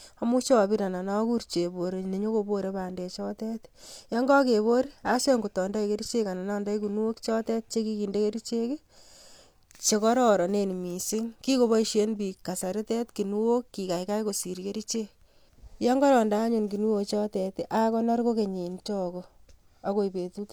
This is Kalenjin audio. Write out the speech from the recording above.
Amuche abir ana agur chebore nenyogobore bandak chotet. Yon kagebor ii aswe ngot andei kerichek ana andei kunio chotet che kiginde kerichek ii che kororonen mising. Kigoboisien biik kasaritet kuniok kigagai kosir kerichek. Yon karonde anyun kunio chotet ii agonor kogeny eng chago agoi betut